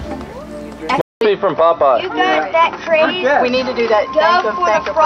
Actually, Must be from Popeye. You got that crazy. We need to do that Go for the